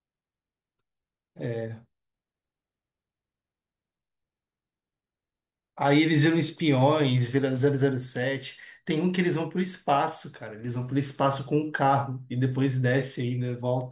Aí eles viram espiões, viram zero zero sete. Tem um que eles vão pro espaço, cara. Eles vão pro espaço com o carro e depois desce ainda, volta.